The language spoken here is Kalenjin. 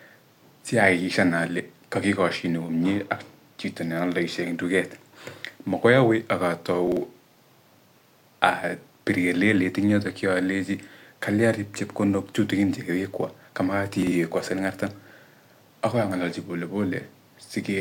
si ayakikishian ale kakigashine komiee ak chito nealdoishe eng duket. Magoi awe akatou abir kelelet eng yotokyo aleji kalya chepkondok tutigin chekewekwo kamagat iwekwo siling artam. Akoi ang'alalji polepole